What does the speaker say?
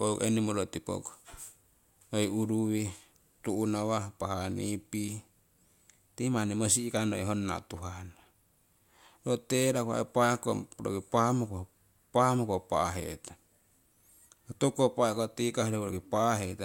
ho animoro tipoko oii uruwii, tu'nawa impa honeybee. Tii manni mosi'ka manni honna tuhah naa, ro tee raku paako roki paamoko paamoko paahetong tokuko paakotikah. ro roki paahetong